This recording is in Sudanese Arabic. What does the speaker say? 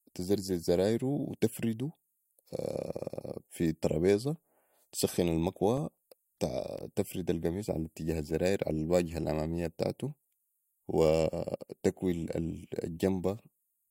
وتزرر زرايرو وتفردو في طربيزه وتسخن المكوه وتفرد القميص علي اتجاه الزراير علي الواجهه الامامية بتاعتو وتكوي الجمبه